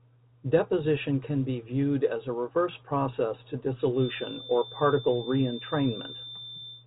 Deposition can be viewed as a reverse process to dissolution or particle re-entrainment.